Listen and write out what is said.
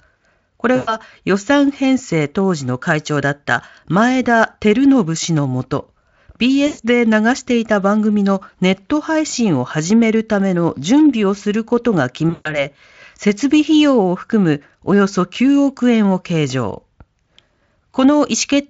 これ予算編成当時の会長だった前田照信氏のもと BS で流していた番組のネット配信を始めるための準備をすることが決めれ設備費用を含むおよそ9億円を計上この意思決